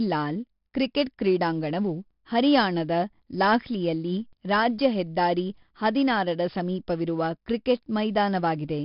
Lal cricket ಕ್ರೀಡಾಂಗಣವು ಹರಿಯಾಣದ ಲಾಹ್ಲಿಯಲ್ಲಿ ರಾಜ್ಯ ಹೆದ್ದಾರಿ ಹದಿನಾರರ ಸಮೀಪವಿರುವ ಕ್ರಿಕೆಟ್ ಮೈದಾನವಾಗಿದೆ.